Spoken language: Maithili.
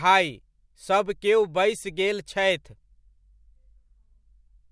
भाइ, सबकेओ बैस गेल छथि।